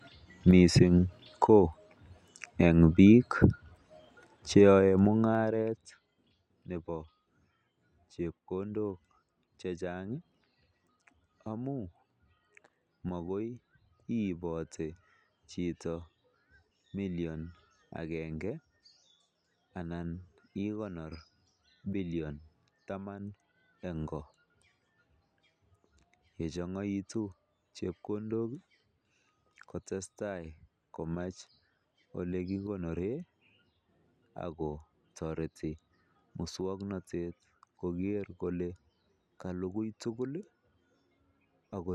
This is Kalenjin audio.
mising ko en biik che yoe mung'aret nebo chepkondok chechang amun mokoi ibote chito million agenge anan ikonor billion taman en go. Yechong'aitu chepkondok kotestai komach ole kigonoren ago toreti muswaknatet koger kole kalugui tugul ago